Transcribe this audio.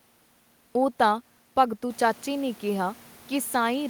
ਉਹ ਤਾਂ ਭਗਤੂ ਚਾਚੇ ਨੇ ਕਿਹਾ ਕੀ ਸਾਈਂ